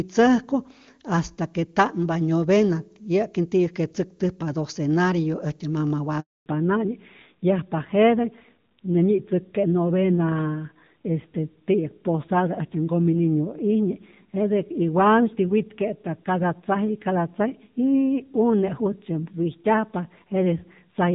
nyi'tzäjku hasta que ta'npa nyovena, yä'ki ti'yäjke tzäktäjpa docenario äjtyä mama guadalupanapi'k, yajpa jete nä nyi'tzäk'ke novena este ti'yäk posada äjtyä nkomi niñu'ijnye, jete igualti witke'ta cada tzaji', cada tzaji, jiii une' jujtzye wijtyajpa, jete